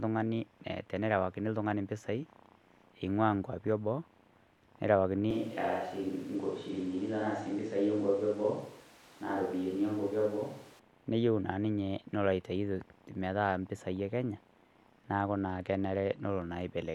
oltung'ani nerewakini oltung'ani impisai ing'ua nkuapi eboo nerewakini ishirinini ashuu impisai onkuapi eboo naa iropiyani oo nkuapi eboo neyieu naa ninye nelo aitayu mee taa impisai ee Kenya neaku kenare teneloo aibelekeny.